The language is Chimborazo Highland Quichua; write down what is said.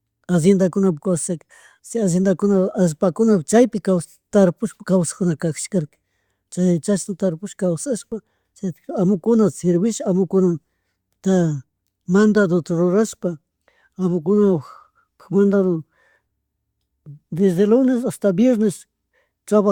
alliendakunapika kaswsasaka alliendakunapuk allpakun chaypi kawsashpa tarpush pa kawsajunakajashkarka chay, chasna tarpushka kawshashpa chayti amukuna servici amukunata mandadukunata rurahspa amukunapuk mandado desde lunes hasta viernes